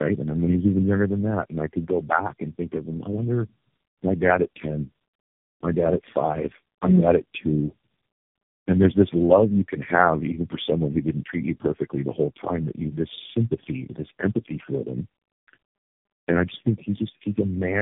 right? I remember when he was even younger than that. And I could go back and think of him. I wonder my dad at 10, my dad at 5, my mm. dad at 2. And there's this love you can have even for someone who didn't treat you perfectly the whole time that you have this sympathy or this empathy for them. And I just think he's just he's a man